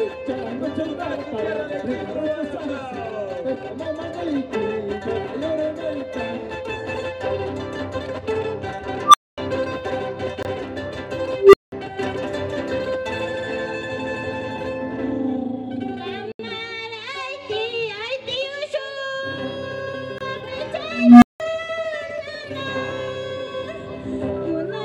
Thank you.